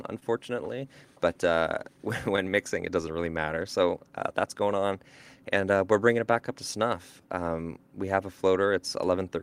unfortunately, but uh, when mixing, it doesn't really matter. So uh, that's going on and uh, we're bringing it back up to snuff. Um, we have a floater. It's 11:13